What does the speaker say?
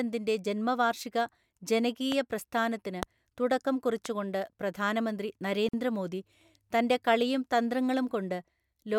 ജന്മവാർഷിക ജനകീയ പ്രസ്ഥാനത്തിന് തുടക്കം കുറിച്ചുകൊണ്ട് പ്രധാനമന്ത്രി നരേന്ദ്രമോദി, തൻ്റെ കളിയും തന്ത്രങ്ങളും കൊണ്ട്